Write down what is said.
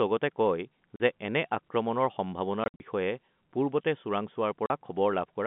লগতে কয় যে এনে আক্ৰমণৰ সম্ভাৱনাৰ বিষয়ে পূৰ্বতে চোৰাংচোৱাৰ পৰা খবৰ লাভ